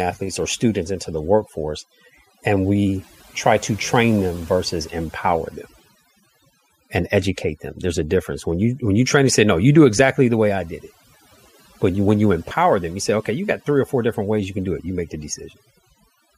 athletes or students into the workforce and we try to train them versus empower them and educate them. There's a difference. When you when you train to say, no, you do exactly the way I did it. But you when you empower them, you say, okay, you got three or four different ways you can do it. You make the decision.